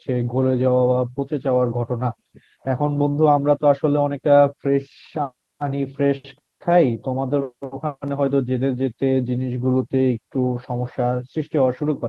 হচ্ছে গলে যাওয়া বা পচে যাওয়ার ঘটনা এখন বন্ধু আমরা তো আসলে অনেকটা ফ্রেশ আনি ফ্রেশ খাই তোমাদের ওখানে হয়তো যেতে যেতে জিনিসগুলোতে একটু সমস্যার সৃষ্টি হওয়া শুরু করে